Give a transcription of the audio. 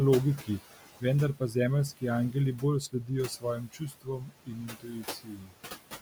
logiki, vendar pa zemeljski angeli bolj sledijo svojim čustvom in intuiciji.